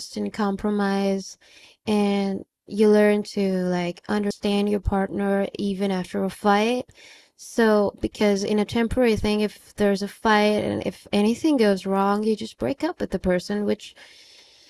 and compromise, and you learn to like understand your partner even after a fight. So, because in a temporary thing, if there's a fight and if anything goes wrong, you just break up with the person, which